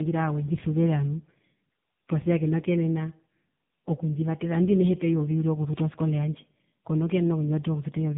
okundjiraera kutja nii wendjisuvera nu posia kena kuyenena okundjivatera, nandii mehepa eyovi uriri okusuta oskole yandje kona kuyenena okundjivatera okusuta eyovi